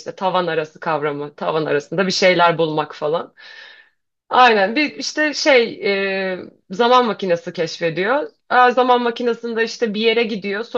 işte tavan arası kavramı. Tavan arasında bir şeyler bulmak falan. Aynen bir işte şey e, zaman makinesi keşfediyor. Aa, zaman makinesinde işte bir yere gidiyor